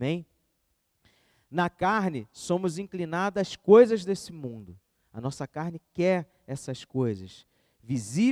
Amém? Na carne, somos inclinados às coisas desse mundo. A nossa carne quer essas coisas, visíveis